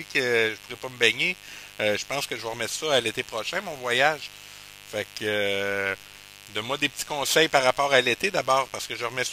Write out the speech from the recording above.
que euh, je pourrais pas me baigner. Euh, je pense que je vais remettre ça à l'été prochain, mon voyage. Fait que euh, donne-moi des petits conseils par rapport à l'été d'abord, parce que je remets